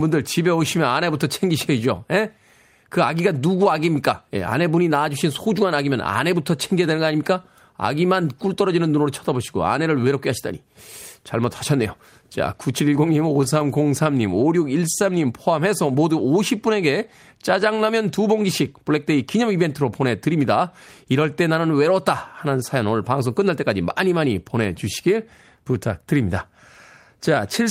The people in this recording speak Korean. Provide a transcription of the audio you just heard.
집에 오시면 아내부터 챙기셔야죠. 예? 그 아기가 누구 아기입니까? 예, 아내분이 낳아주신 소중한 아기면 아내부터 챙겨야 되는 거 아닙니까? 아기만 꿀 떨어지는 눈으로 쳐다보시고 아내를 외롭게 하시다니. 잘못하셨네요. 자, 9710님, 5303님, 5613님 포함해서 모두 50분에게 짜장라면 두 봉지씩 블랙데이 기념 이벤트로 보내드립니다. 이럴 때 나는 외로웠다 하는 사연 오늘 방송 끝날 때까지 많이 많이 보내주시길 부탁드립니다. 자,